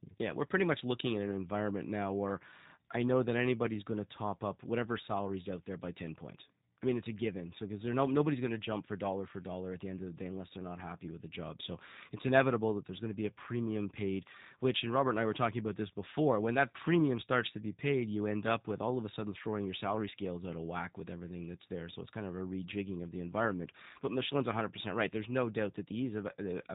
Yeah, we're pretty much looking at an environment now where I know that anybody's going to top up whatever salaries out there by ten points. I mean, it's a given. So because no nobody's going to jump for dollar for dollar at the end of the day unless they're not happy with the job. So it's inevitable that there's going to be a premium paid. Which and Robert and I were talking about this before. When that premium starts to be paid, you end up with all of a sudden throwing your salary scales out of whack with everything that's there. So it's kind of a rejigging of the environment. But Micheline's 100% right. There's no doubt that the ease of, of